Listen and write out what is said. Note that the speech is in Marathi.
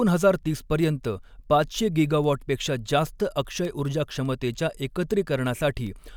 दोन हजार तीस पर्यंत पाचशे गिगाव़ॉट पेक्षा जास्त अक्षय ऊर्जा क्षमतेच्या एकत्रिकरणासाठी